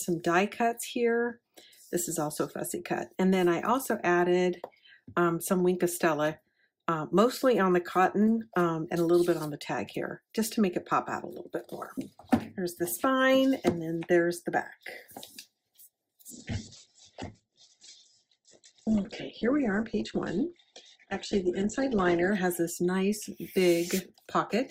some die cuts here. This is also fussy cut. And then I also added um, some Wink of Stella, uh, mostly on the cotton um, and a little bit on the tag here, just to make it pop out a little bit more. There's the spine, and then there's the back. Okay, here we are on page one. Actually, the inside liner has this nice big pocket.